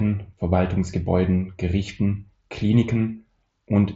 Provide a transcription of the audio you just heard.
Verwaltungsgebäuden, Gerichten, Kliniken und